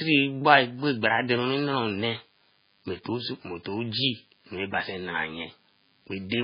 Kasiri bo aden owi norone moto-ogee basen narayen